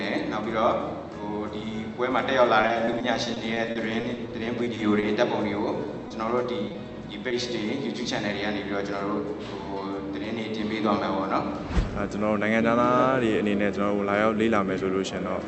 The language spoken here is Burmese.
ယ်နောက်ပြီးတော့ဟိုဒီပွဲမှာတက်ရောက်လာတဲ့လူပညာရှင်တွေရဲ့သတင်းသတင်းဗီဒီယိုတွေတပ်ပုံတွေကိုကျွန်တော်တို့ဒီဒီ page တွေ YouTube channel တွေကနေပြီးတော့ကျွန်တော်တို့ဟိုသတင်းတွေတင်ပေးသွားမှာပေါ့နော်အဲကျွန်တော်နိုင်ငံသားတွေအနေနဲ့ကျွန်တော်လာရောက်လေ့လာမယ်ဆိုလို့ရှင်တော့